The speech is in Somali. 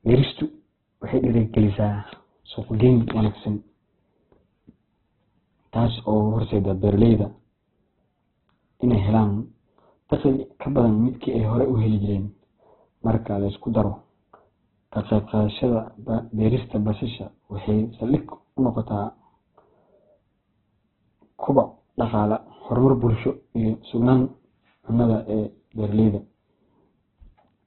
beristu waxay dhiirrigelisaa suuq geyn wanaagsan, taas oo u horseedda beeraleyda inay helaan dakhli ka badan midkii ay hore u heli jireen. Marka la isku daro, kaqeybqaadashada berista basasha waxay saldhig u noqotaa koboc dhaqaale, horumar bulsho, iyo sugnaanta cunnada ee beeraleyda